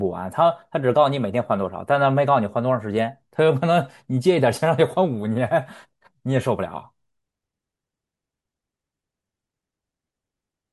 不完。他他只告诉你每天还多少，但他没告诉你还多长时间。他有可能你借一点钱让你还五年，你也受不了。